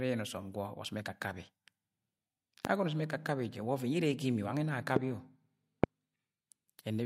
yẹ urẹ ọsọm gwọ wa ọsọm ẹkakabi agọnọ ọsọm ẹkakabi jẹ wa ọvẹn yẹ ere yẹ ga ini wa nwẹ ẹna yẹ akabi-o enep